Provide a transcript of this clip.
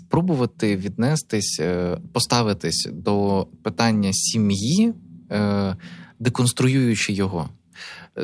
спробувати віднестись, е, поставитись до питання сім'ї, е, деконструюючи його.